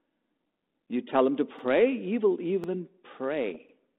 You tell him to pray, he will even pray.